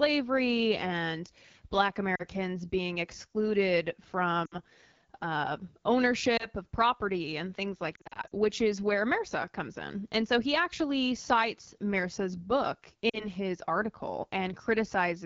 slavery and black Americans being excluded from uh, ownership of property and things like that, which is where Mehrsa comes in. And so he actually cites Mehrsa's book in his article and criticizes